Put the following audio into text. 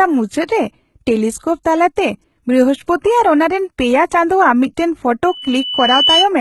ᱢᱩᱪᱟᱹᱫ ᱨᱮ ᱴᱮᱞᱤᱥᱠᱳᱯ ᱛᱟᱞᱟᱛᱮ ᱵᱨᱤᱦᱚᱥᱯᱚᱛᱤ ᱟᱨ ᱚᱱᱟᱨᱮᱱ ᱯᱮᱭᱟ ᱪᱟᱸᱫᱳᱣᱟᱜ ᱢᱤᱫᱴᱟᱝ ᱯᱷᱳᱴᱳ ᱠᱞᱤᱠ ᱠᱚᱨᱟᱣ ᱛᱟᱭᱚᱢᱮ